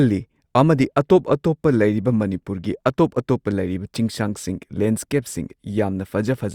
ꯈꯜꯂꯤ ꯑꯃꯗꯤ ꯑꯇꯣꯞꯄ ꯑꯇꯣꯞꯄ ꯂꯩꯔꯤꯕ ꯃꯅꯤꯄꯨꯔꯒꯤ ꯑꯇꯣꯞ ꯑꯇꯣꯞꯄꯗ ꯂꯩꯔꯤꯕ ꯆꯤꯡꯁꯥꯡꯁꯤꯡ ꯂꯦꯟꯁ꯭ꯀꯦꯞꯁꯤꯡ ꯌꯥꯝꯅ ꯐꯖ ꯐꯖꯕ